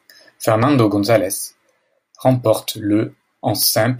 Fernando González remporte le en simple